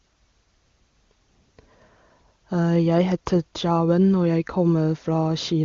Jeg heter Jiawen, og jeg kommer fra Kina.